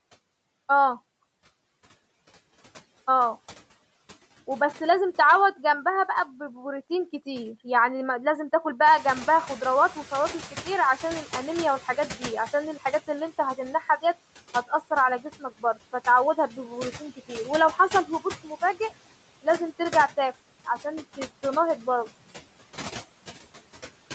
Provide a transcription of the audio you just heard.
اه اه وبس لازم تعوض جنبها بقى ببروتين كتير يعني ما- لازم تاكل بقى جنبها خضروات وفواكه كتير عشان الانيميا والحاجات دي عشان الحاجات اللي انت هتمنحها ديت هتأثر على جسمك برضه فتعوضها ببروتين كتير ولو حصل هبوط مفاجئ لازم ترجع تاكل عشان ت- تنهض برضه